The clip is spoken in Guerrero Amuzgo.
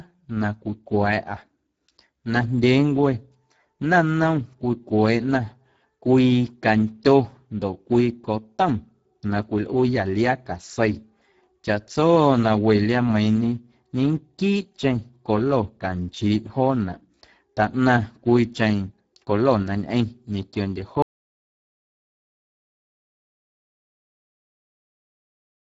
na cwicwa̱a̱ꞌâ najndyeencwe nanom cwicweeꞌna cwii cantyo ndo cwii cotom na cwilꞌuuyâ liaa casei chaꞌtso na we liaameiiⁿñe ñenquiiꞌcheⁿ colo canchiiꞌ joonaꞌ tjaꞌnaⁿ cwiicheⁿ colo na ñꞌeⁿ ñequiondye